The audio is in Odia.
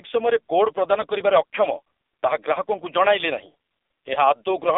ସମୟରେ କୋଡ୍ ପ୍ରଦାନ କରିବାରେ ଅକ୍ଷମ, ତାହା ଗ୍ରାହକଙ୍କୁ ଜଣାଇଲେ ନାହିଁ, ଏହା ଆଦୌ